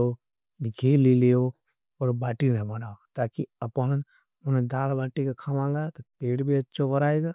निखेल लिलियो और बाती नहीं मनाओ। ताकि अपनें दाल बाती का खामांगा तो पेड़ भी अच्छो बढ़ाईगा